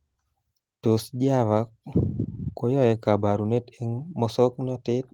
Tos, Java koyoe kabarunet eng musoknotet